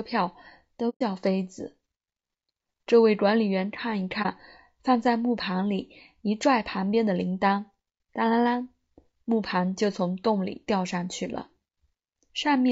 票都叫“飞子”。这位管理员看一看，放在木盘里，一拽旁边的铃铛，当啷啷，木盘就从洞里掉上去了。上